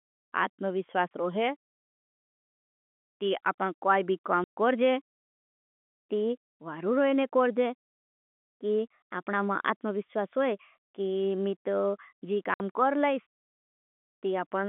आत्मविश्वास रोहे ती आपन कोई भी काम कर जे ती। वारू रोहेने कर जे की आपना में आत्मविश्वास होई की में तो जी। काम करलाईस ती आपन